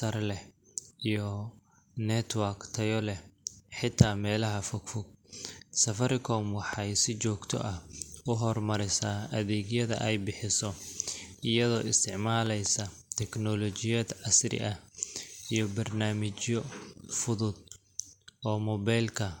sare leh iyo network tayo leh, xitaa meelaha fogfog. Safaricom waxay si joogto ah u horumarisaa adeegyada ay bixiso, iyadoo isticmaaleysa tiknoolajiyad casri ah iyo barnaamijyo fudud oo mobile ka